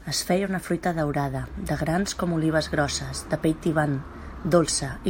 Es feia una fruita daurada, de grans com olives grosses, de pell tibant, dolça